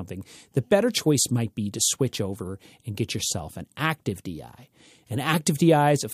something, the better choice might be to switch over and get yourself an active DI. And active DIs, of